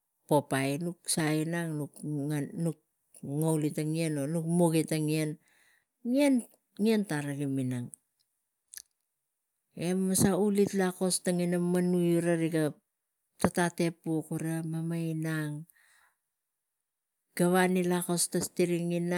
kipang nuk sa inang nuk ngauli tang ngien eh nuk nugi tang ngien, ngien tave gi miang eh mem sa ulit lakos tangina manui uva riga tat apuk uva mana inang gavani lakosta ta stiring inang